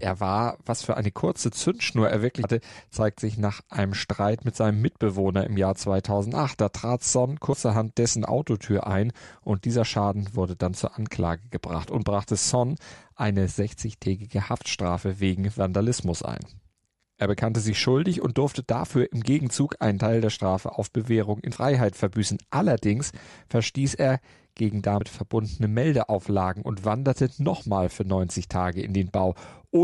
er war, was für eine kurze Zündschnur er wirklich hatte, zeigt sich nach einem Streit mit seinem Mitbewohner im Jahr 2008. Da trat Son kurzerhand dessen Autotür ein und dieser Schaden wurde dann zur Anklage gebracht und brachte Son eine 60-tägige Haftstrafe wegen Vandalismus ein. Er bekannte sich schuldig und durfte dafür im Gegenzug einen Teil der Strafe auf Bewährung in Freiheit verbüßen. Allerdings verstieß er gegen damit verbundene Meldeauflagen und wanderte nochmal für 90 Tage in den Bau.